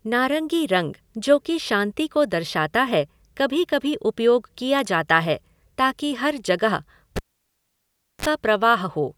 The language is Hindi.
नारंगी रंग, जो की शांति को दर्शाता है, कभी कभी उपयोग किया जाता है ताकि हर जगह का प्रवाह हो।